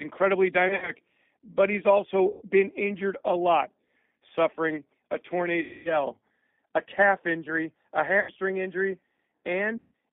incredibly dynamic, but he's also been injured a lot, suffering a torn ACL, a calf injury, a hamstring injury, and